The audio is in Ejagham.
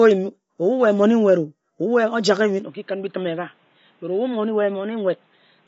we moni mwut-o o-bu-o ojak ehbin ojak okǝn biteme ehba. Ojak nwut ojak nwut ka we monni-nwut o